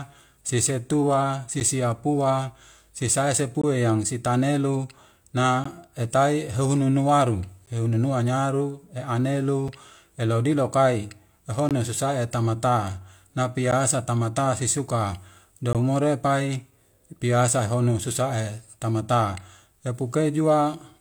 si setua, si siapua, si saesepueyang, si tanelu, na etai hewnunuaru, hewnunu anyaru eanelu elodilokai heuesusa tamata, napiasa tamata sisuka. Doumoropai piasa honu susa'a tamata epukejua